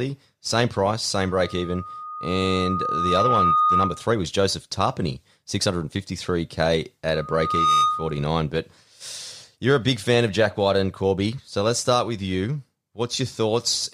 same price, same break even. And the other one, the number three, was Joseph Tapine 653k at a break even of 49. But you're a big fan of Jack Wighton and Corby. So let's start with you. What's your thoughts,